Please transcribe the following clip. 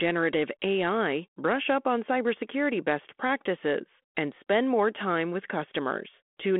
generative AI, brush up on cybersecurity best practices, and spend more time with customers. Tune